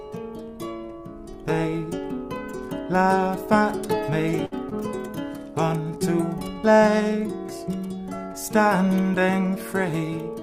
They laugh at me on two legs, standing free,